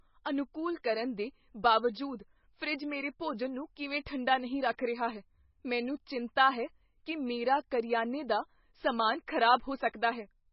ਅਨੁਕੂਲ ਕਰਨ ਦੇ ਬਾਵਜੂਦ ਫਰਿੱਜ ਮੇਰੇ ਭੋਜਨ ਨੂੰ ਕਿਵੇਂ ਠੰਡਾ ਨਹੀਂ ਰੱਖ ਰਿਹਾ ਹੈ ਮੈਨੂੰ ਚਿੰਤਾ ਹੈ ਕੀ ਮੇਰਾ ਕਰਿਆਨੇ ਦਾ ਸਮਾਨ ਖ਼ਰਾਬ ਹੋ ਸਕਦਾ ਹੈ